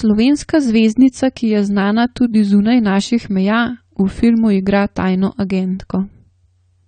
Slovenska zvezdnica, ki je znana tudi zunaj naših meja, v filmu igra tajno agentko.